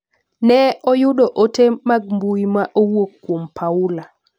Ne oyudo ote mag mbui ma owuok kuom Paula.